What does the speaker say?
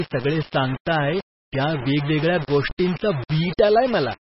सगळे सांगताय त्या वेगवेगळ्या गोष्टींचा वीट आलाय मला!